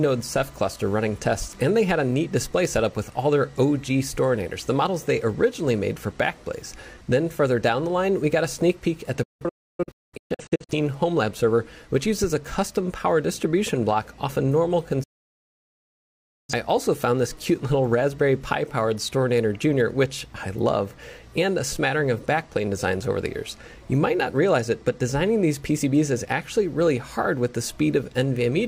node Ceph cluster running tests, and they had a neat display set up with all their OG storinators, the models they originally made for Backblaze. Then further down the line, we got a sneak peek at the prototype HL15 Homelab server, which uses a custom power distribution block off a normal consumer I also found this cute little Raspberry Pi powered Storinator Jr., which I love, and a smattering of backplane designs over the years. You might not realize it, but designing these PCBs is actually really hard with the speed of NVMe